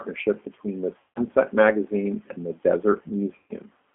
partnership between "Sunset" magazine and the Desert Museum.